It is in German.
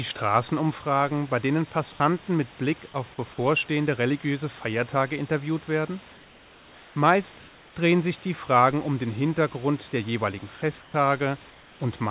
Straßenumfragen, bei denen Passanten mit Blick auf bevorstehende religiöse Feiertage interviewt werden? Meist drehen sich die Fragen um den Hintergrund der jeweiligen Festtage, und